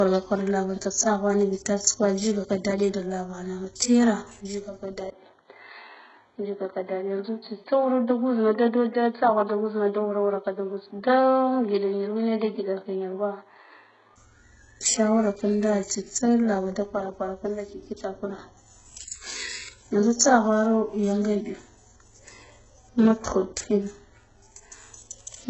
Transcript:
Kwarga kwar larano inta tsaghwa nivitar ka injigaka daɗi da lavana tera jigaka daɗi yanzu tsitsa da wuro nda gwuza na da tsagwa da tsitsa da wuro nda gwuza ne da tsaguwa da gwuzna da wura wuraka nda gwuz da ngidi yarwuna da ngiɗi in yarwa shawara vinde tsitsa lava da kwara kwara kinda ki kitakula yanzu tsaghwuro yangabi ma tukhuɗ tighin